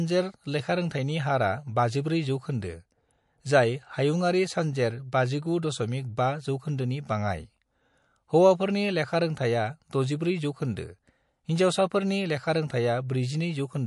सानजेर लेखारोंथायनि हारआ 54 जौखोन्दो, जाय हायुंआरि सानजेर 59.5 जौखोन्दोनि बाङाइ: हौवाफोरनि लेखारोंथाया 64 जौखोन्दो, हिनजावफोरनि लेखारोंथाया 42 जौखोन्दो,